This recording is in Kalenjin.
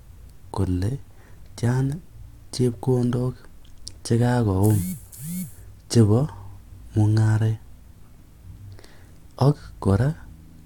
kolee tian chepkondok chekakoum chebo mungaret ak kora